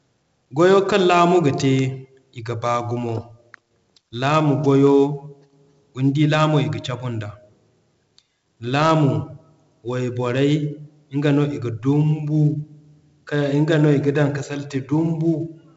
Goyo kaŋ laamu ga te, i ga baa gumo. Laamu goyo nidi laamu i ga cabu nda, Laamu wayborey nga no iga dumbu kay nga no iga dan ka salti dumbu